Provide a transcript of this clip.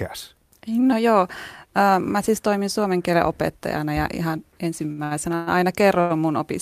mikäs? No joo, äh, mä siis toimin suomen kielen opettajana ja ihan ensimmäisenä aina kerron mun